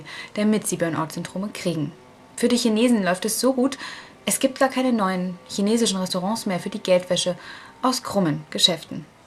damit sie Burnout-Syndrome kriegen. Für die Chinesen läuft es so gut, es gibt gar keine neuen chinesischen Restaurants mehr für die Geldwäsche aus krummen Geschäften.